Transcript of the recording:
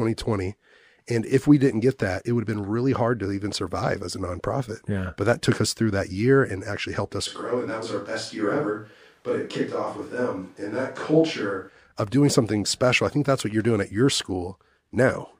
2020. And if we didn't get that, it would have been really hard to even survive as a nonprofit. Yeah. But that took us through that year and actually helped us grow. And that was our best year ever. But it kicked off with them. And that culture of doing something special, I think that's what you're doing at your school now.